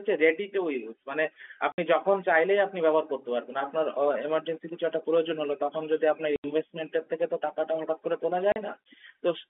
হচ্ছে ready to use মানে আপনি যখন চাইলেই আপনি ব্যবহার করতে পারবেন আপনার এমার্জেন্সি কিছু একটা প্রয়োজন হলো তখন যদি আপনার ইনভেস্টমেন্টের থেকে তো টাকাটা হঠাৎ করে তোলা যায় না তো